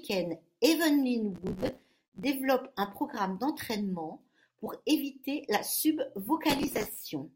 Evenlyn Wood développe un programme d'entraînement pour éviter la subvocalisation.